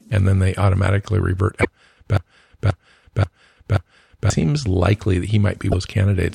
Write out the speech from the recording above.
and then they automatically revert back seems likely that he might be those candidates,